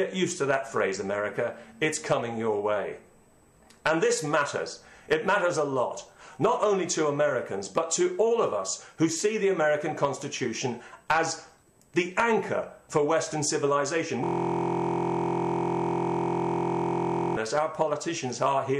Get used to that phrase, America. It's coming your way. And this matters. It matters a lot not only to Americans, but to all of us who see the American Constitution as the anchor for Western civilization, our politicians are here